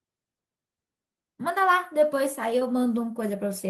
Manda lá, depois aí eu mando uma coisa para você.